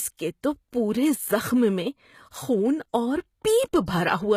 اس کے تو پورے زخم میں خون اور پیپ بھرا ہوا